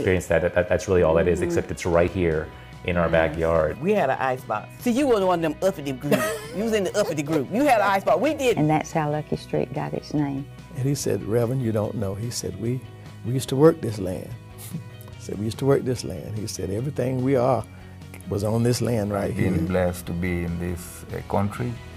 experience that. that. That's really all that is, mm -hmm. except it's right here in our mm-hmm. backyard. We had an icebox. See, you were one of them uppity group. you was in the uppity group. You had an icebox. We did. And that's how Lucky Street got its name. And he said, Reverend, you don't know. He said, we, we used to work this land. he said, we used to work this land. He said, everything we are was on this land right I've here. Been blessed to be in this uh, country,